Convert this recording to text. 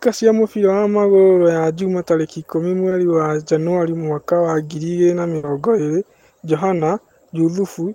cia mũbira wa magũrũ Ruraya Jumaa tarĩki ikũmi mweri wa Njanũari waka wa ngiri igĩrĩ na mĩrongo ĩrĩ: Johana, Juthufu,